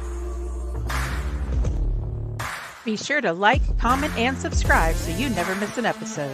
Be sure to like, comment, and subscribe so you never miss an episode.